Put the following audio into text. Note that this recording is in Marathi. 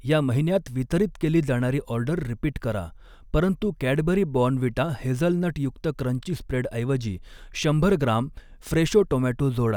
ह्या महिन्यात वितरित केली जाणारी ऑर्डर रिपीट करा परंतु कॅडबरी बॉर्नव्हिटा हेझलनटयुक्त क्रंची स्प्रेडऐवजी शंभर ग्राम फ्रेशो टोमॅटो जोडा.